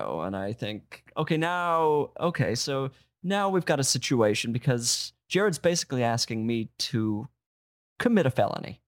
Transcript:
And I think, okay, now, okay, so now we've got a situation because Jared's basically asking me to commit a felony